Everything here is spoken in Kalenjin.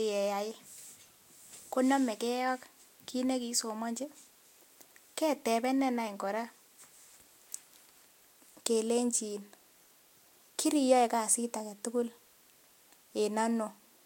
keyai konomegee akit nekiisomanji ,ketebenen any kora kelechin kiriyoe kasit agetugul enono